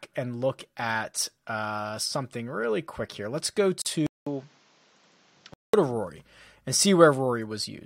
and look at uh, something really quick here. Let's go to let's go to Rory and see where Rory was